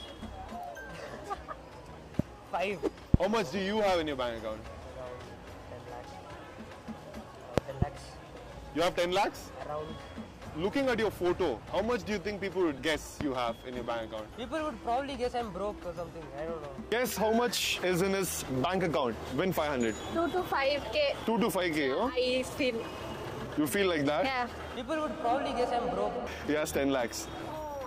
Five. How much do you have in your bank account? Around 10 lakhs. Around 10 lakhs. You have 10 lakhs? Around looking at your photo, how much do you think people would guess you have in your bank account? People would probably guess I'm broke or something. I don't know. Guess how much is in his bank account? Win 500. 2 to 5k. 2 to 5k, huh? I feel. You feel like that? Yeah. People would probably guess I'm broke. He has 10 lakhs. Oh,